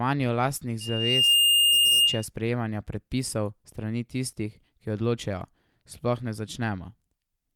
lastnih zavez s področja sprejemanja predpisov s strani tistih, ki odločajo, sploh ne začnemo!